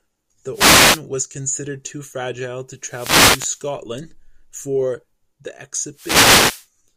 The organ was considered too fragile to travel to Scotland for the exhibition.